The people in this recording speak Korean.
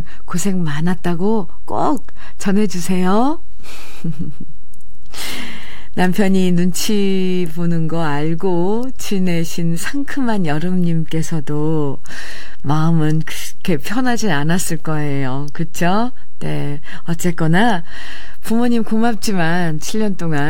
고생 많았다고 꼭 전해주세요. 남편이 눈치 보는 거 알고 지내신 상큼한 여름님께서도 마음은 그렇게 편하진 않았을 거예요. 그쵸? 네. 어쨌거나 부모님 고맙지만 7년 동안